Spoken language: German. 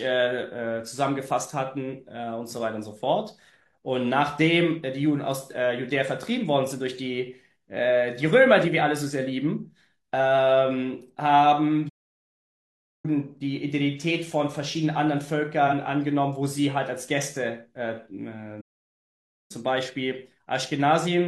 äh, äh, zusammengefasst hatten äh, und so weiter und so fort. Und nachdem äh, die Juden aus äh, Judäa vertrieben worden sind durch die äh, die Römer, die wir alle so sehr lieben, ähm, haben Juden die Identität von verschiedenen anderen Völkern angenommen, wo sie halt als Gäste äh, äh, Zum Beispiel Ashkenazim,